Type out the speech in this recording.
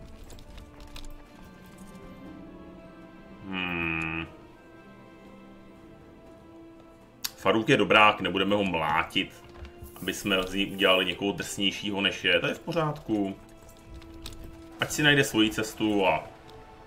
Farouk je dobrák, nebudeme ho mlátit, aby jsme z ní udělali někoho drsnějšího než je. To je v pořádku. Ať si najde svoji cestu a...